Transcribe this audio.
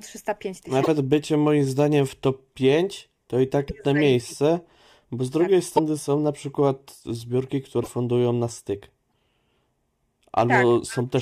305 tysięcy. nawet bycie moim zdaniem w top 5 to i tak zaszczytne miejsce, bo z drugiej tak. strony są na przykład zbiórki, które fundują na styk. Albo tak, są też